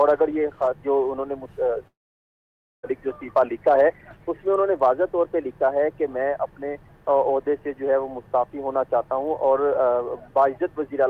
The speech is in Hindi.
और अगर ये जो उन्होंने मुस्ताफी मुतलिक जो इस्तीफ़ा लिखा है उसमें उन्होंने वाजह तौर पर लिखा है कि मैं अपने अहदे से जो है वो मुस्ताफ़ी होना चाहता हूँ और बाइज़त वजी